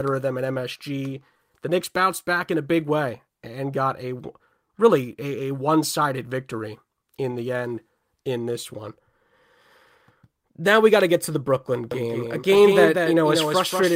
better of them at MSG. The Knicks bounced back in a big way and got a really a, a one sided victory in the end in this one now we got to get to the Brooklyn game, a game that you know has frustrated me for